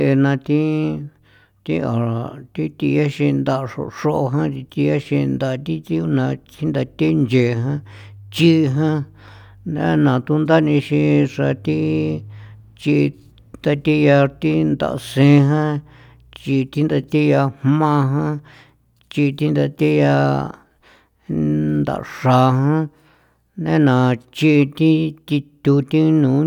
na thi thiara thi thiexin nda xro xro jan ixin thiaxin nda thi thjiona thi nda thi nchee jan chii jan nei na tundanixi xra thi chi ta yaa thi nda seen jan chi thi thjiaa jma jan chi thindathe yaa nda xraa jan nei na chi thi thon thi nune